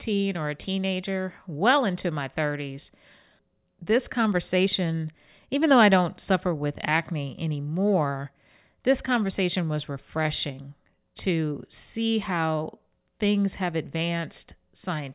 or a teenager, well into my 30s, this conversation even though I don't suffer with acne anymore, this conversation was refreshing to see how things have advanced